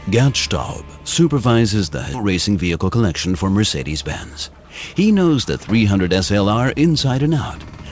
Gert Staub supervises the historical racing vehicle collection for Mercedes-Benz. He knows the 300 SLR inside and out.